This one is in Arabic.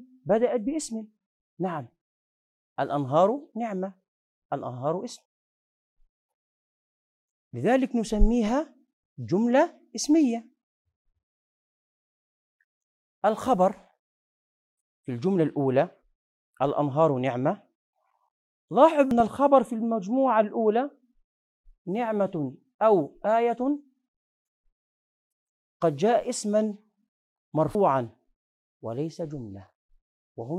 بدأت باسم نعم الأنهار نعمة الأنهار اسم لذلك نسميها جملة اسمية الخبر في الجملة الأولى الأنهار نعمة لاحظ الخبر في المجموعة الأولى نعمة أو آية قد جاء اسما مرفوعا وليس جملة